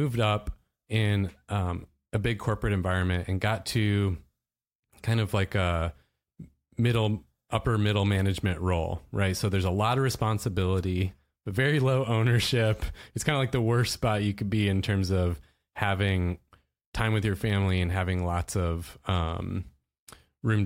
moved up in um, a big corporate environment and got to kind of like a middle upper middle management role, right? So there's a lot of responsibility, but very low ownership. It's kind of like the worst spot you could be in terms of having time with your family and having lots of um, room